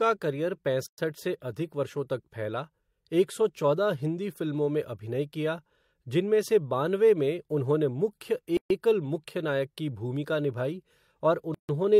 career पैंसठ से अधिक वर्षों तक फैला, एक सौ चौदह हिंदी फ़िल्मों में अभिनय किया, जिनमें से बानवे में उन्होंने मुख्य एकल मुख्य नायक की भूमिका निभाई, और उन्होंने